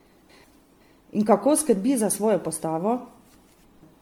In kako skrbi za svojo postavo?